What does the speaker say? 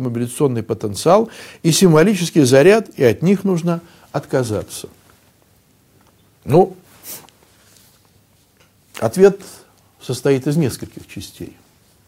мобилизационный потенциал и символический заряд, и от них нужно отказаться. Ну, ответ состоит из нескольких частей.